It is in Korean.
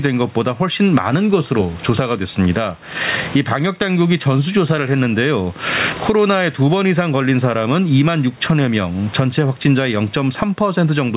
된 것보다 훨씬 많은 것으로 조사가 됐습니다. 이 방역 당국이 전수 조사를 했는데요. 코로나에 두 번 이상 걸린 사람은 2만 6천여 명, 전체 확진자의 0.3%